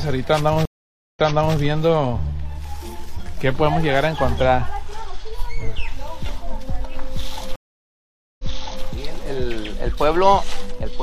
ahorita andamos viendo qué podemos llegar a encontrar. El, pueblo, el